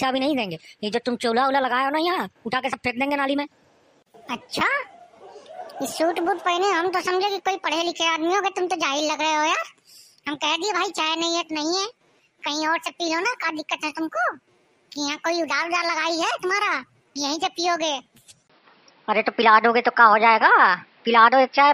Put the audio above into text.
भी नहीं देंगे ये जो तुम चूल्हा उल्हा लगाया हो ना यहाँ उठा के सब फेंक देंगे नाली में अच्छा इस सूट बूट पहने हम तो समझे कि कोई पढ़े लिखे आदमी हो गए तुम तो जाहिर लग रहे हो यार हम कह दिए भाई चाय नहीं है तो नहीं है कहीं और से पी लो ना क्या दिक्कत है तुमको कि यहाँ कोई उधार उधार लगाई है तुम्हारा यहीं से पियोगे अरे तो पिला दोगे तो क्या हो जाएगा पिला दो एक चाय